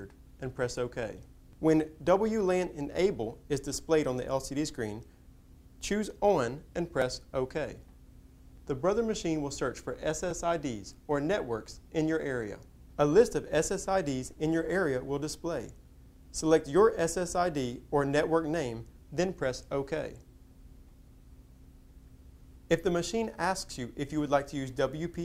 and press OK. When WLAN Enable is displayed on the LCD screen, choose On and press OK. The Brother machine will search for SSIDs or networks in your area. A list of SSIDs in your area will display. Select your SSID or network name, then press OK. If the machine asks you if you would like to use WPS